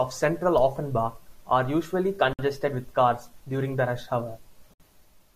of central Offenbach are usually congested with cars during the rush hour.